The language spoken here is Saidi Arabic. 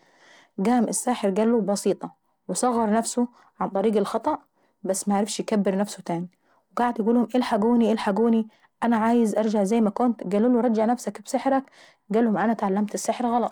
قام الساحر قاله بسيطة وصغر نفسه عن طريق الخطأ بس معرفش ايكبر نفسه تاني، وقعد يقولهم الحقوني الحقوني اانا عايز نرجع زي ما كنت، قالوله رجع نفسك بسحرك قالهم انا اتعلمت السحر غلط.